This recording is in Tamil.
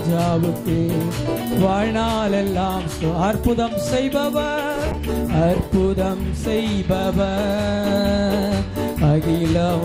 வாழ்நாள் எல்லாம் அற்புதம் செய்பவர் அற்புதம் செய்பவர் அகிலமும்